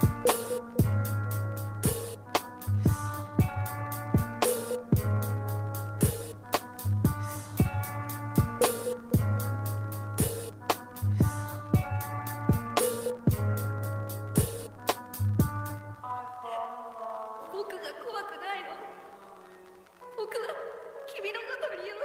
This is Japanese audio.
僕が怖くないの僕は君のことを利用